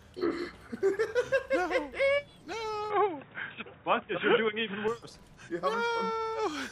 no. No. What? You're doing even worse. You no